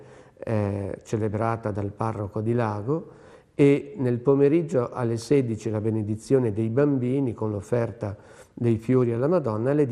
è celebrata dal parroco di Lago e nel pomeriggio alle 16 la benedizione dei bambini con l'offerta dei fiori alla Madonna, alle